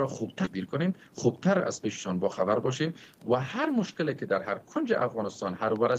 را خوبتر تقدیر کنیم خوبتر از پیششان با خبر باشیم و هر مشکلی که در هر کنج افغانستان هر ورسی